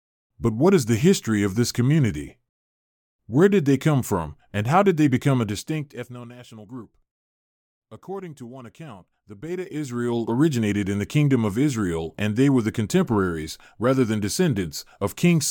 But what is the history of this community? Where did they come from, and how did they become a distinct ethno national group? According to one account, the Beta Israel originated in the Kingdom of Israel and they were the contemporaries, rather than descendants, of King